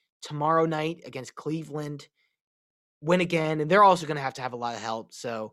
tomorrow night against Cleveland, win again, and they're also going to have to have a lot of help. So